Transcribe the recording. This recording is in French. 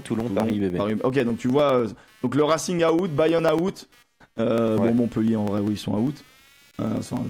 Toulon, Paris, bébé. Ok, donc tu vois, euh, donc le Racing out, Bayonne out. Euh, Bon, Montpellier, en vrai, oui, ils sont out. Euh, ça,